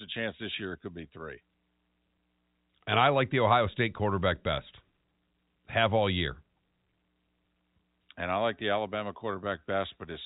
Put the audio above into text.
a chance this year it could be three. And I like the Ohio State quarterback best. Have all year. And I like the Alabama quarterback best, but his